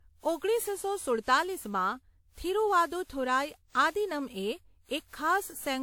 ઓગણીસસો સુડતાલીસમાં થિરુવાદુથુરાઈ આદીનમ્એ એક ખાસ